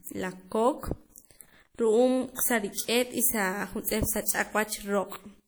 la kok ru'uum sarich'eet y saa juntz'ep sa ch'aak wach rooq'